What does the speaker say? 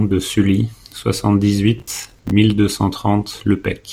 de Sully, soixante-dix-huit mille deux cent trente Le Pecq